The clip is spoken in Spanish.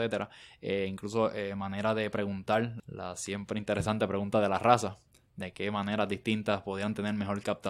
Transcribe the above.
etcétera, eh, incluso eh, manera de preguntar, la siempre interesante pregunta de la raza de qué maneras distintas podían tener mejor